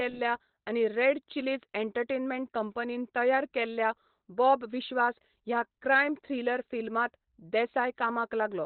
केल्ल्या आनी red chillies entertainment कंपनीन तयार केल्ल्या 'बॉब विश्वास' ह्या क्रायम थ्रिलर फिल्मांत देसाय कामाक लागलो.